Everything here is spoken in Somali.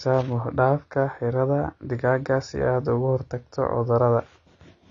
buux dhaafka xiradhaa digaaga si aad uga hortagto cudurrada.